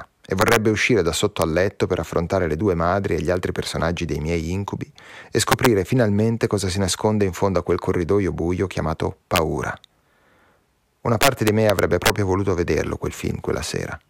e vorrebbe uscire da sotto al letto per affrontare le due madri e gli altri personaggi dei miei incubi e scoprire finalmente cosa si nasconde in fondo a quel corridoio buio chiamato paura. Una parte di me avrebbe proprio voluto vederlo quel film quella sera.